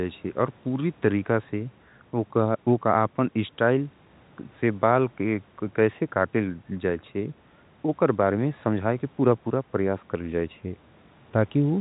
जाएँचे। और पूरी तरीका से उका आपन इस्टायल से बाल कैसे काटे ले जाएँचे। उकर बारे में संझाय के पूरा पूरा परियास कर ले जाएँचे। ताकि